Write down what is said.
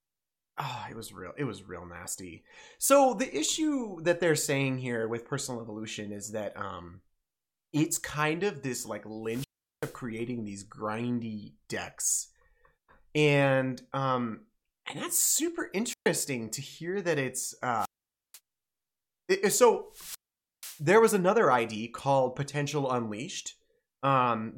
oh, it was real. It was real nasty. So the issue that they're saying here with Personal Evolution is that um, it's kind of this like linchpin creating these grindy decks, and um, and that's super interesting to hear that it's uh it, so there was another id called potential unleashed um